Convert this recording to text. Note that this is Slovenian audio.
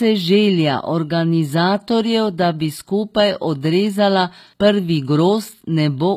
se želja organizatorjev, da bi skupaj odrezala prvi grozd, ne bo